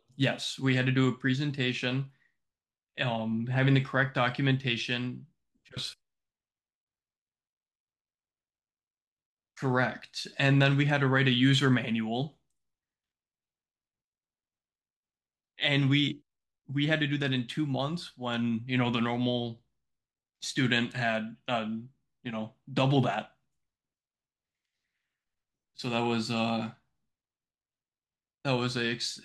yes, we had to do a presentation, um, having the correct documentation, just correct. And then we had to write a user manual and we we had to do that in two months when you know the normal student had um, you know double that. So that was uh that was a,